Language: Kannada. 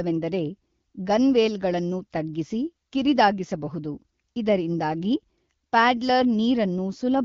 ಅನುಕೂಲವೆಂದರೆ ಗನ್‌ವೇಲ್‌ಗಳನ್ನು ತಗ್ಗಿಸಿ ಕಿರಿದಾಗಿಸಬಹುದು, ಇದರಿಂದಾಗಿ ಪ್ಯಾಡ್ಲರ್ ನೀರನ್ನು